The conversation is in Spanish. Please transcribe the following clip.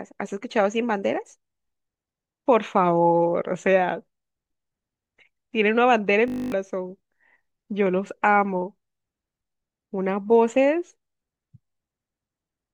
¿Has escuchado sin banderas? Por favor, o sea, tienen una bandera en corazón. Yo los amo. Unas voces,